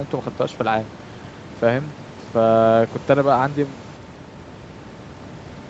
انتوا ما خدتوهاش في العام فاهم فكنت انا بقى عندي